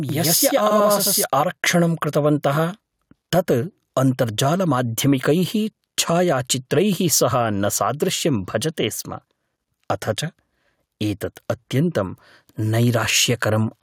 यस्य आवासस्य आरक्षणं कृतवन्तः तत् अन्तर्जालमाध्यमिकैः छायाचित्रैः सह न सादृश्यं भजते स्म, अथ च एतत् अत्यन्तं नैराश्यकरम्